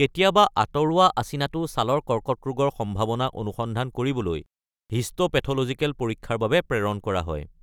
কেতিয়াবা আঁতৰোৱা আচিনাটো ছালৰ কৰ্কট ৰোগৰ সম্ভাৱনা অনুসন্ধান কৰিবলৈ হিষ্টোপেথলজিকেল পৰীক্ষাৰ বাবে প্ৰেৰণ কৰা হয়।